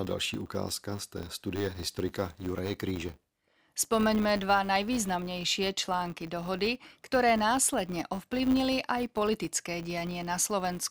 další ukázka z té studie historika Juraje Kríže. Spomeňme dva najvýznamnejšie články dohody, ktoré následne ovplyvnili aj politické dianie na Slovensku.